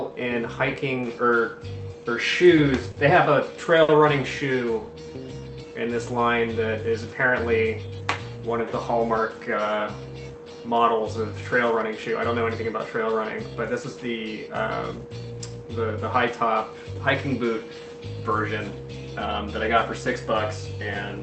in hiking or, er, or er, shoes, they have a trail running shoe in this line that is apparently one of the hallmark uh, models of trail running shoe. I don't know anything about trail running, but this is the um, the, the high top hiking boot version um, that I got for six bucks, and